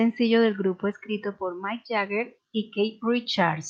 sencillo del grupo escrito por Mick Jagger y Keith Richards.